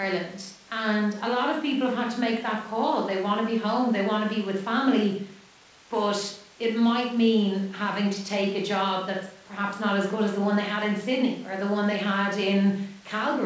Ireland. And a lot of people have had to make that call. They want to be home, they want to be with family, but it might mean having to take a job that's perhaps not as good as the one they had in Sydney or the one they had in Calgary